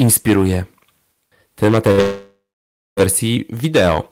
inspiruje. Ten materiał wersji wideo